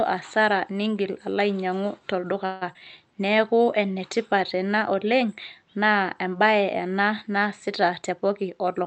asara ningil alo ainyiang'u tolduka neeku enetipat ena oleng naa embaye ena naasita tepoki olong.